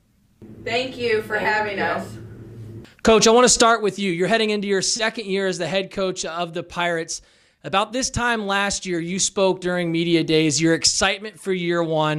Thank you for having us. Coach, I want to start with you. You're heading into your second year as the head coach of the Pirates. About this time last year, you spoke during media days your excitement for year one